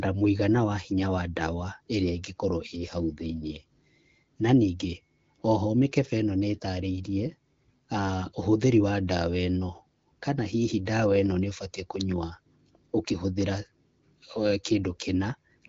mũigana wa hinya wa ndawa ĩrĩa ĩngĩkorwo ĩ hau thĩiniĩ. Na ningĩ, oho mĩkebe ĩno nĩĩtarĩirie ũhũthĩri wa ndawa ĩno, kana hihi ndawa ĩno nĩũbatiĩ kũnyua ũkĩhũthĩra kĩndũ kĩna,